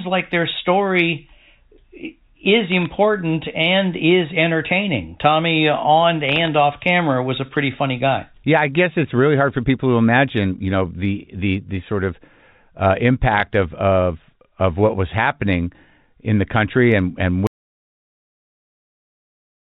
like their story is important and is entertaining. Tommy, on and off camera, was a pretty funny guy. Yeah, I guess it's really hard for people to imagine, you know, the the the sort of uh, impact of of of what was happening in the country and and with it's